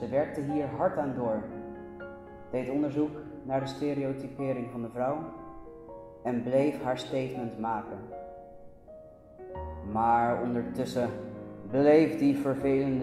Ze werkte hier hard aan door, deed onderzoek naar de stereotypering van de vrouw en bleef haar statement maken. Maar ondertussen Bleef die vervelende